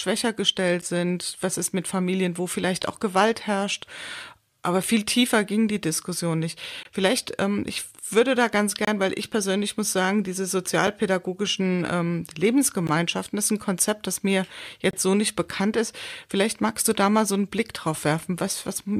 schwächer gestellt sind, was ist mit Familien, wo vielleicht auch Gewalt herrscht. Aber viel tiefer ging die Diskussion nicht. Vielleicht, ähm, ich würde da ganz gern, weil ich persönlich muss sagen, diese sozialpädagogischen ähm, Lebensgemeinschaften, das ist ein Konzept, das mir jetzt so nicht bekannt ist. Vielleicht magst du da mal so einen Blick drauf werfen. Was, was